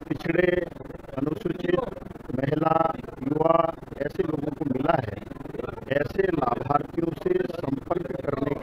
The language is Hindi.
पिछड़े अनुसूचित महिला युवा ऐसे लोगों को मिला है ऐसे लाभार्थियों से संपर्क करने